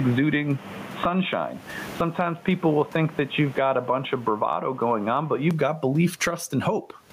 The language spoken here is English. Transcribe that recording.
exuding sunshine. Sometimes people will think that you've got a bunch of bravado going on, but you've got belief, trust, and hope,